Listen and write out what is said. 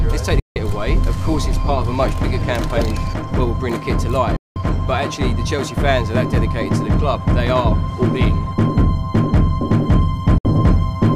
let's take kit away. Of course, it's part of a much bigger campaign where we'll bring the kit to life. But actually, the Chelsea fans are that dedicated to the club. They are all in.